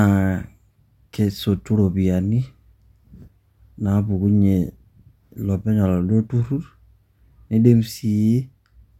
naa kesotu irropiyiani naa pukunyie ilopeny oladuo turrur neidim sii